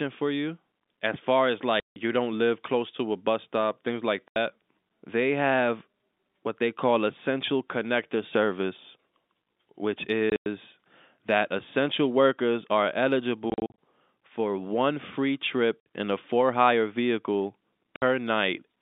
for you, as far as like you don't live close to a bus stop, things like that, they have what they call essential connector service, which is that essential workers are eligible for one free trip in a 4 hire vehicle per night